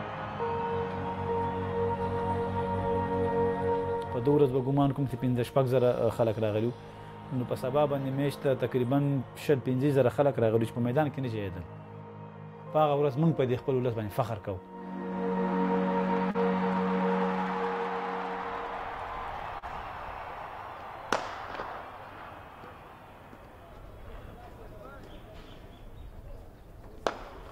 په دوه ورځ به ګمان کوم چې پنځه شپږ زره خلک راغلي نو په سبا باندې مېش ته تقریبا شل پنځه زره خلک راغلي چې په میدان کې نه جېدل ورځ مونږ په دې خپل ولس باندې فخر